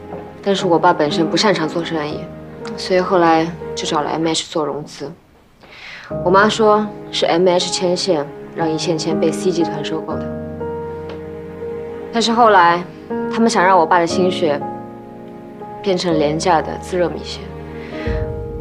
但是我爸本身不擅长做生意，所以后来就找了 M H 做融资。我妈说是 M H 牵线，让一线牵被 C 集团收购的。但是后来，他们想让我爸的心血，变成廉价的自热米线。